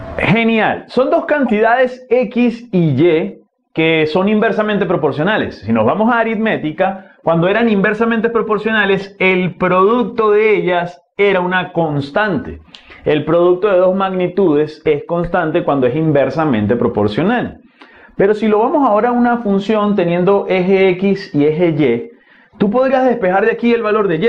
Son dos cantidades X y Y que son inversamente proporcionales. Si nos vamos a aritmética, cuando eran inversamente proporcionales, el producto de ellas era una constante. El producto de dos magnitudes es constante cuando es inversamente proporcional. Pero si lo vamos ahora a una función teniendo eje X y eje Y, tú podrías despejar de aquí el valor